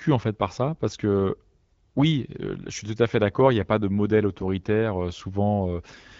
en fait par ça, parce que oui, euh, je suis tout à fait d'accord, il n'y a pas de modèle autoritaire euh, souvent,